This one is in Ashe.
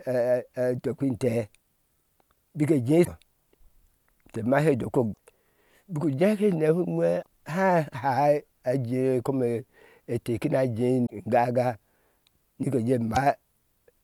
dɔkpin intee bike jei inte ma she doki yir buk nehu uwhe haahai aje ko me ete kna jeini in gaga nike jee maa